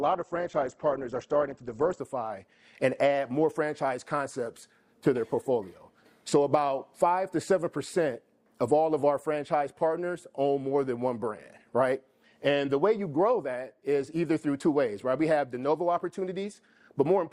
lot of franchise partners are starting to diversify and add more franchise concepts to their portfolio. So about five to seven percent of all of our franchise partners own more than one brand, right? And the way you grow that is either through two ways, right? We have de novo opportunities, but more